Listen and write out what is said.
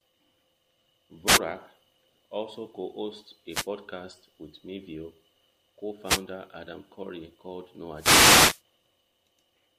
Dvorak also co-hosts a podcast with Mevio co-founder Adam Curry called "No Agenda".